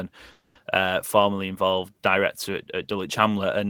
uh, formerly involved director at, at, Dulwich Hamlet, and